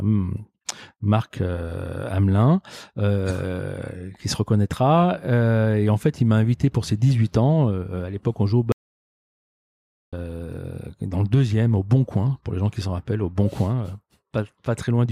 hum, Marc euh, Hamelin, euh, qui se reconnaîtra. Euh, et en fait, il m'a invité pour ses 18 ans. à l'époque, on jouait au dans le deuxième, au Bon Coin, pour les gens qui s'en rappellent, au Bon Coin, pas, très loin du